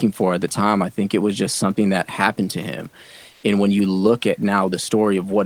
for at the time. I think it was just something that happened to him. And when you look at now the story of what